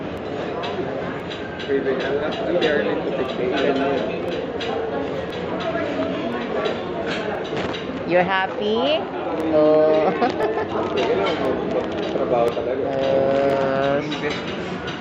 200 300,000 You're happy? Oh.